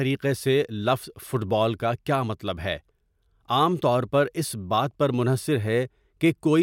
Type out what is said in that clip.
طریقے سے، لفظ 'فٹ بال' کا کیا مطلب ہے عام طور پر اس بات پر منحصر ہے کہ کوئی